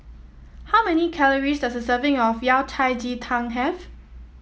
how many calories does a serving of Yao Cai Ji Tang have